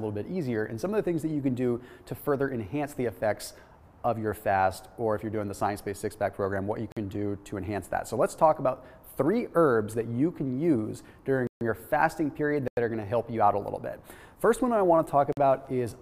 little bit easier and some of the things that you can do to further enhance the effects of your fast, or if you're doing the science based six pack program, what you can do to enhance that. So let's talk about three herbs that you can use during your fasting period that are going to help you out a little bit. First one I want to talk about is